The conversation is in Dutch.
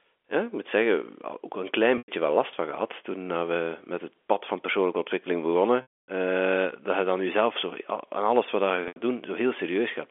ja, ik moet zeggen, ook een klein beetje wel last van gehad toen we met het pad van persoonlijke ontwikkeling begonnen. Eh, dat je dan jezelf zo, aan alles wat je gaat doen, zo heel serieus gaat